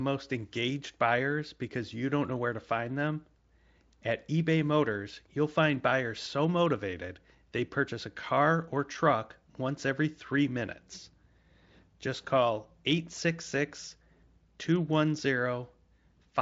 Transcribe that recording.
most engaged buyers because you don't know where to find them? At eBay Motors, you'll find buyers so motivated they purchase a car or truck once every three minutes. Just call 866 210